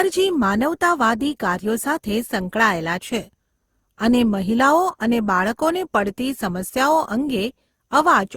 મુખર્જી માનવતાવાદી કાર્યો સાથે સંકળાયેલા છે અને મહિલાઓ અને બાળકોને પડતી સમસ્યાઓ અંગે અવાજ